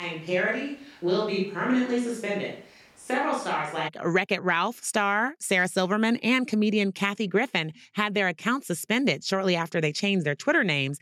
parody will be permanently suspended. Several stars like Wreck It Ralph star Sarah Silverman and comedian Kathy Griffin had their accounts suspended shortly after they changed their Twitter names